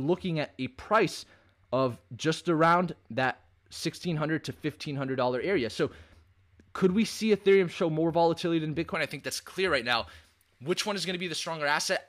looking at a price of just around that 1600 to $1,500 area. So could we see Ethereum show more volatility than Bitcoin? I think that's clear right now. Which one is going to be the stronger asset?